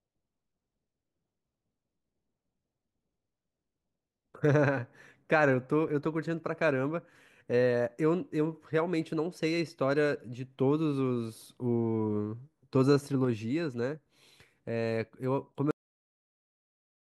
Cara, eu tô, eu tô curtindo pra caramba. É, eu, eu realmente não sei a história de todos os, o, todas as trilogias, né? É, eu, como